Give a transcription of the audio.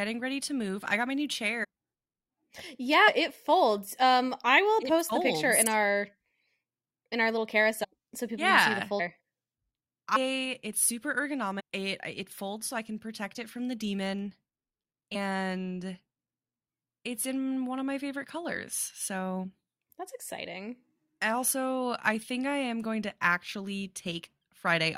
getting ready to move. I got my new chair yeah, it folds. Um, I will it post folds. the picture in our in our little carousel so people yeah. can see the folding chair. I it's super ergonomic. It it folds so I can protect it from the demon, and it's in one of my favorite colors. So that's exciting. I also I think I am going to actually take Friday